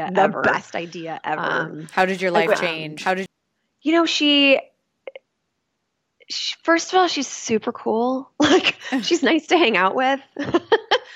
the best idea ever. Um, How did your life change? You know, she, she, first of all, she's super cool. Like, she's nice to hang out with,